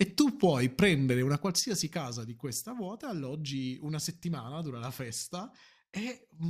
E tu puoi prendere una qualsiasi casa di questa vuota, alloggi una settimana, dura la festa, e mm,